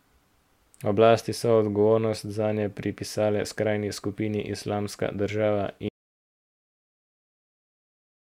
Oblasti so odgovornost zanje pripisale skrajni skupini Islamska država